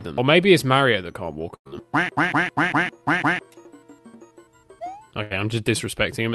them. Or maybe it's Mario that can't walk on them. Okay, I'm just disrespecting him